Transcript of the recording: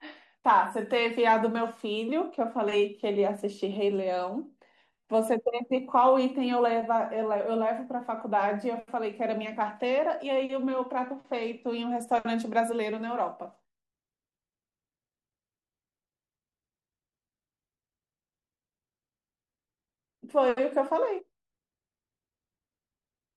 Tá, você teve a do meu filho, que eu falei que ele ia assistir Rei Leão. Você teve qual item eu levo, eu le- eu levo para a faculdade? Eu falei que era minha carteira e aí o meu prato feito em um restaurante brasileiro na Europa. Foi o que eu falei.